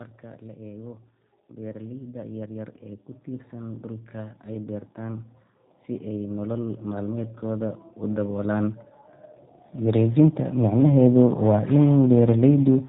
marka la eego beeralayda yar yar ee ku tiirsan dhulka ay beertaan si ay nolol maalmeedkooda u daboolaan. Wareejinta micnaheedu waa in beeraleydu